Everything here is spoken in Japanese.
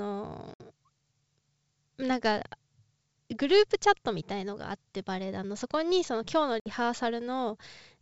のなんかグループチャットみたいのがあってバレエ団のそこにその今日のハーサルの